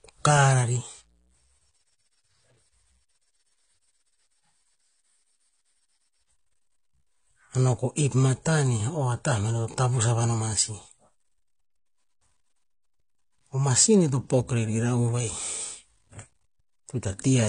kar ari. No ko ip matan eh o a tah mano tavus ava noma sih, o masin e to pok rer e rara va'ih ita ti